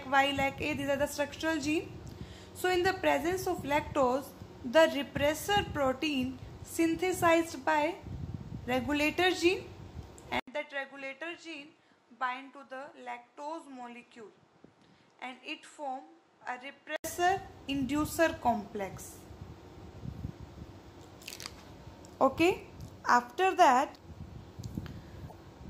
Y, lac A. These are the structural gene. So in the presence of lactose, the repressor protein synthesized by regulator gene and that regulator gene bind to the lactose molecule and it form a repressor inducer complex okay after that